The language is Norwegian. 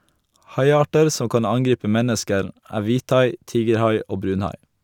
Haiarter som kan angripe mennesker er hvithai, tigerhai og brunhai.